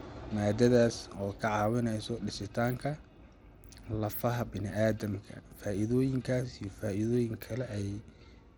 maadadas oo kacaawineso dhisitaanka lafaha biniaadamka, faaidooyinkas iyo faaidooyin kale